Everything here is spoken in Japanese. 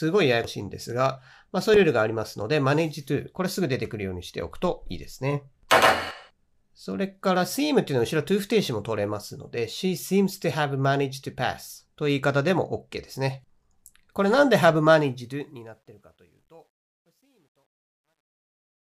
ごいやしいんですが、まあ、そうールがありますので、manage to これすぐ出てくるようにしておくといいですね。それから seem っていうのは後ろ to 不定詞も取れますので、she seems to have managed to pass という言い方でも OK ですね。これなんで have managed になってるかというと、これ seem と manage の間に